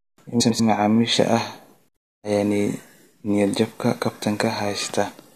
Immisa macaamiisha ah ayaa niyad jabka kabtanka haysta?